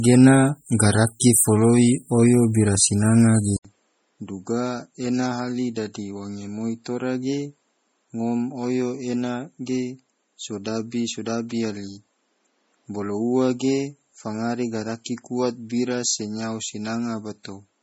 gena garaki foloi oyo bira sinanga ge, duga ena hali dadi wange moi tora ge, ngom oyo gena sodabi-sodabi yali, bolo ua ge fangare garaki kuat bira se nyao sinanga bato.